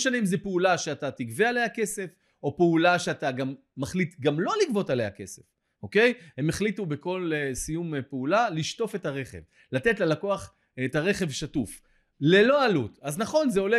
משנה אם זו פעולה שאתה תגבה עליה כסף, או פעולה שאתה גם מחליט גם לא לגבות עליה כסף. אוקיי? הם החליטו בכל אה, סיום אה, פעולה לשטוף את הרכב, לתת ללקוח אה, את הרכב שטוף. ללא עלות. אז נכון, זה עולה